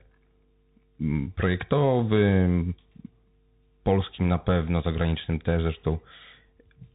mm, projektowym, polskim na pewno, zagranicznym też zresztą.